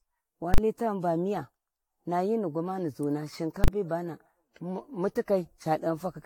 wahali taghum ba muya nayi gwamani zuni shinkapi bana mutikai cadighau fakakai